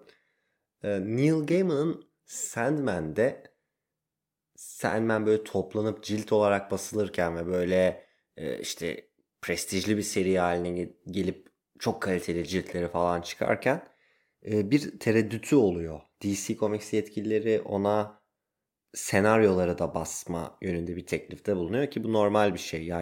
E, Neil Gaiman'ın Sandman'de Sandman böyle toplanıp cilt olarak basılırken ve böyle e, işte prestijli bir seri haline gelip çok kaliteli ciltleri falan çıkarken e, bir tereddütü oluyor. DC Comics yetkilileri ona senaryoları da basma yönünde bir teklifte bulunuyor ki bu normal bir şey,